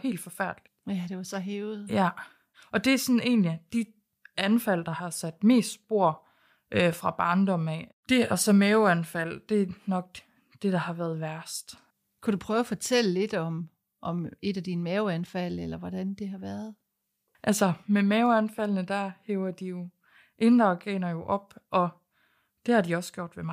helt forfærdeligt. Ja, det var så hævet. Ja, og det er sådan egentlig de anfald, der har sat mest spor øh, fra barndommen af. Det og så maveanfald, det er nok det, der har været værst. Kunne du prøve at fortælle lidt om, om et af dine maveanfald, eller hvordan det har været? Altså, med maveanfaldene, der hæver de jo indre organer jo op, og det har de også gjort ved